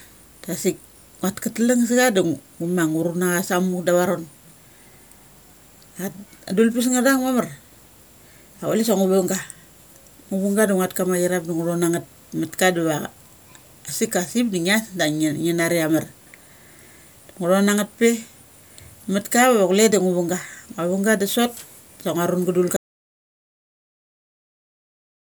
dasik nguat katlung sa cha dasik ngu ma ngu run na cha sa muk dava ron. Ngarat a dul pes nga thung mamar sa chule sa ngu vung ga. Ngu vung ga da nguat kama ithung da ngu thonangeth mat ka dava dasik asip di nigas da ngi nani ia amar. Ngu thon na ngeth pe mat ka va chule du ngu vung ga da sot da ngua runga dul ka